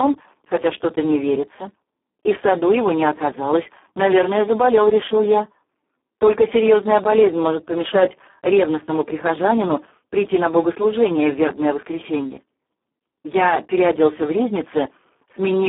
там, хотя что-то не верится. И в саду его не оказалось. Наверное, заболел, решил я. Только серьезная болезнь может помешать ревностному прихожанину прийти на богослужение в вербное воскресенье. Я переоделся в резнице, сменив